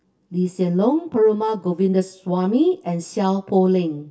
Lee Hsien Loong Perumal Govindaswamy and Seow Poh Leng